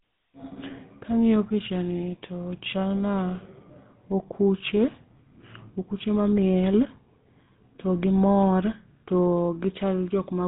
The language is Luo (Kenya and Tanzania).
Kang'iyo picha ni to chalna okuche, okuche ma miel, to gimor, to gichal jok